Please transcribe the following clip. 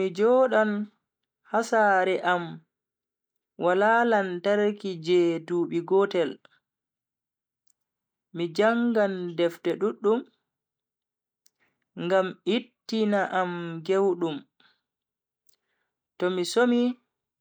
mi jodan ha sare am wala lantarki je dubi gotel, mi jangan defte duddum ngam ittina am gewdum, to mi somi